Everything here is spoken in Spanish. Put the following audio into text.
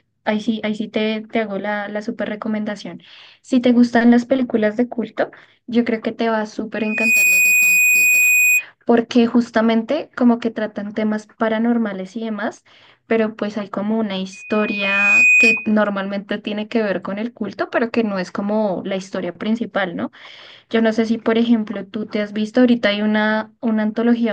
ahí sí, ahí sí te, te hago la, la súper recomendación. Si te gustan las películas de culto, yo creo que te va a súper encantar las de fan footage, porque justamente como que tratan temas paranormales y demás pero pues hay como una historia que normalmente tiene que ver con el culto, pero que no es como la historia principal, ¿no? Yo no sé si, por ejemplo, tú te has visto, ahorita hay una, una antología